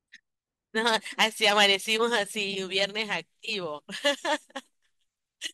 así amanecimos así, un viernes activo.